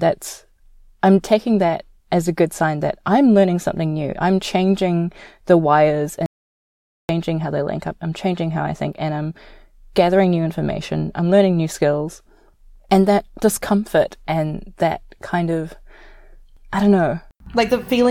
That's, I'm taking that as a good sign that I'm learning something new. I'm changing the wires in changing how they link up. I'm changing how I think and I'm gathering new information. I'm learning new skills. And that discomfort and that kind of, I don't know. Like the feeling